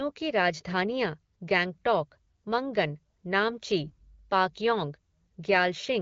की राजधानियाँ गैंगटौक, मंगन, नामची, पाक्यौंग, ग्यालशिंग